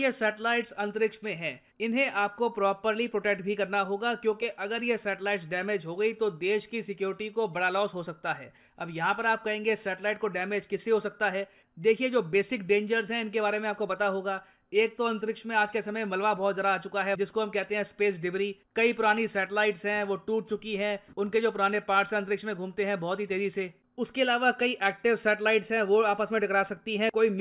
ये सैटेलाइट्स अंतरिक्ष में हैं इन्हें आपको प्रॉपरली प्रोटेक्ट भी करना होगा क्योंकि अगर ये सैटेलाइट्स डैमेज हो गई तो देश की सिक्योरिटी को बड़ा लॉस हो सकता है अब यहाँ पर आप कहेंगे सैटेलाइट को डैमेज किससे हो सकता है देखिए जो बेसिक डेंजर्स हैं इनके बारे में आपको पता होगा एक तो अंतरिक्ष में आज के समय मलबा बहुत जरा आ चुका है जिसको हम कहते हैं स्पेस डिबरी कई पुरानी सैटेलाइट्स हैं वो टूट चुकी हैं उनके जो पुराने पार्ट्स अंतरिक्ष में घूमते हैं बहुत ही तेजी से उसके अलावा कई एक्टिव सैटेलाइट्स हैं वो आपस में टकरा सकती हैं कोई